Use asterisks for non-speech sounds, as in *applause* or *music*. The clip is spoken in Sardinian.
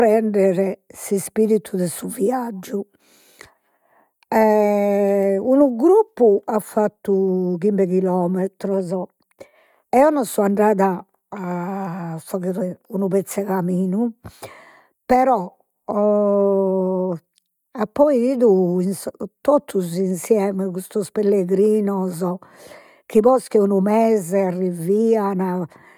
cumprender s'ispiritu de su viaggiu *hesitation* unu gruppu at fattu chimbe chilometros, eo non so andada a *noise* unu pezzu 'e caminu però *hesitation* apo 'idu in *hesitation* totu s'insieme 'e custos pellegrinos, chi posca 'e unu mese arrivian,